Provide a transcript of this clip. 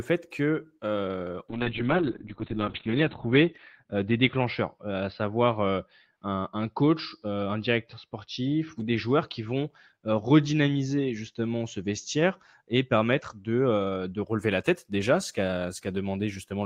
fait que euh, on a du mal du côté de l'Olympique Lyonnais à trouver euh, des déclencheurs, euh, à savoir un, coach, un directeur sportif ou des joueurs qui vont redynamiser justement ce vestiaire et permettre de, relever la tête déjà, ce qu'a demandé justement